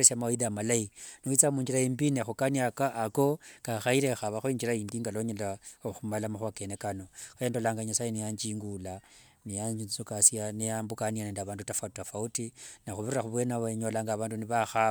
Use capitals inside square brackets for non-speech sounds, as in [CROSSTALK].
mawaidha malayi, niwitsire mungira imbi nehukaniya ako kaahayire konyaho ingira indi ngolonyala humala mahua kene kano, ho endolanga nyasaye nanjingula [HESITATION] nambukania nde vandu tofautitofauti, ne huvirira huvwene ao enyolanga vandu nivahaava,